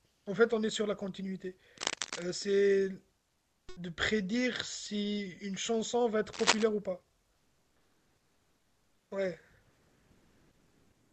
en fait, on est sur la continuité. Euh, c'est de prédire si une chanson va être populaire ou pas. Ouais.